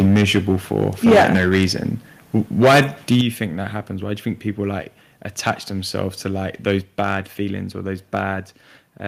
miserable for for yeah. like no reason. Why do you think that happens? Why do you think people like attach themselves to like those bad feelings or those bad